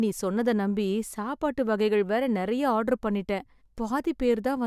நீ சொன்னத நம்பி, சாப்பாட்டு வகைகள் வேற நெறைய ஆர்டர் பண்ணிட்டேன். பாதிப் பேர்தான்